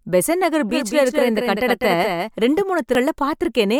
பெசன்ட் நகர் பீச்ல இருக்கற இந்த கட்டடத்தை, ரெண்டு மூணு திரைப்படங்கள்ள பாத்துருக்கேனே..